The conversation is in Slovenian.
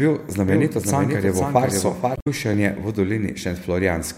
znamenito Cankarjevo farso Pohujšanje v dolini šentflorjanski.